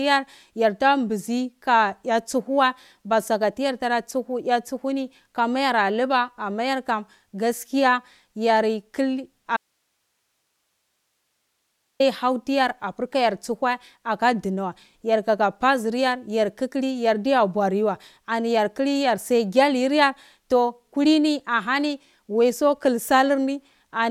yar yorta mbizi ka yo tsuho wai soka tayar ya tsoho ni tuyara lula ama yorkam gaskiya yori kli ndai hav tiyar apur kayar tsohai aka duna wai yorka ta padziryar yar kihili yardiya bwari wai ani yoi kulir yar ani soi gyalir yor toh kolini chani woise koli solva ni